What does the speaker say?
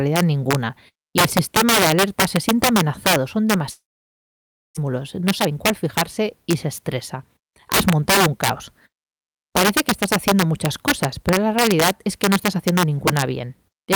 realidad ninguna, y el sistema de alerta se siente amenazado, son demasiados estímulos, no sabe en cuál fijarse y se estresa has montado un caos. Parece que estás haciendo muchas cosas, pero la realidad es que no estás haciendo ninguna bien. Y